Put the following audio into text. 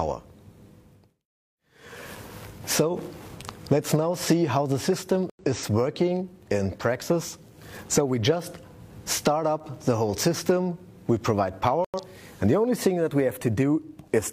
power. So let's now see how the system is working in praxis. So we just start up the whole system, we provide power, and the only thing that we have to do is